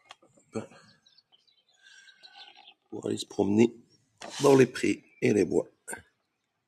Pour aller se promener dans les prés et les bois.